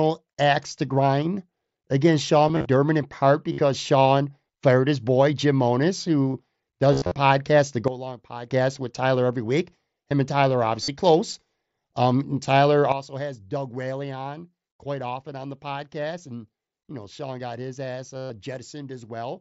axe to grind against Sean McDermott in part because Sean fired his boy Jim Monos, who does the podcast, the Go Long podcast with Tyler every week. Him and Tyler are obviously close. Um, Tyler also has Doug Whaley on quite often on the podcast, and you know Sean got his ass uh, jettisoned as well.